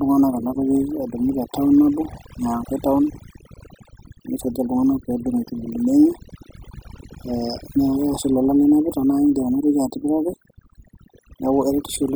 iltung'anak ena toki adumu te town nabo neya enkay town nisaidia iltung'anak peedung inchugulini enye ee naa keya sii ilolan linapita naa ekindim enatoki atipikaki neeku eretisho oleng